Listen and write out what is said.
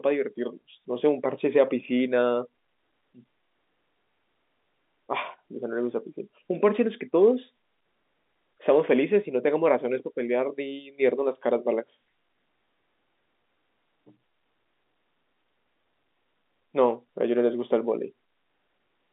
para divertirnos. No sé, un parche sea piscina. Ah, a mis amigos a piscina. Un parche en los que todos estamos felices y no tengamos razones para pelear ni, ni darnos las caras malas. No, a ellos no les gusta el vóley.